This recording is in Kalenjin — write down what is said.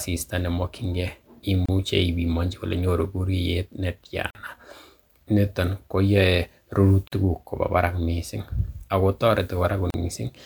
asista nemokinge, imuche ibimonchi kole nyoru burkeiyet netyan. Niton koyae rurutikuk koba barak mising. Ago toreti kora mising